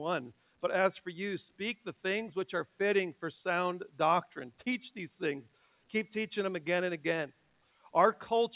2.1 but as for you speak the things which are fitting for sound doctrine teach these things keep teaching them again and again our culture